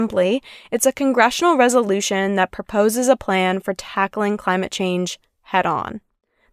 simply, it's a congressional resolution that proposes a plan for tackling climate change head on.